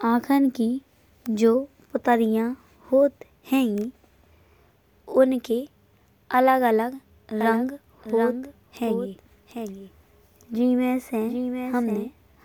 आंखन की जो पुतरियां होत हैंगी। उनके अलग अलग रंग होत हैंगे जेम्हे से हमनें